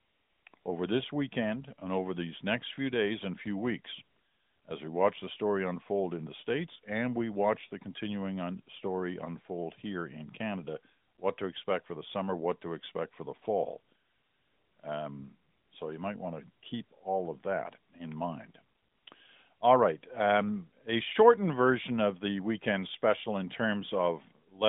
over this weekend and over these next few days and few weeks as we watch the story unfold in the States and we watch the continuing un- story unfold here in Canada. What to expect for the summer, what to expect for the fall. Um, so you might want to keep all of that in mind. All right. Um, a shortened version of the weekend special in terms of